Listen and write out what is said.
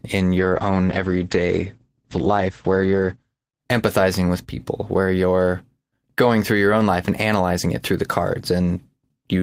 in your own everyday life where you're empathizing with people where you're going through your own life and analyzing it through the cards and you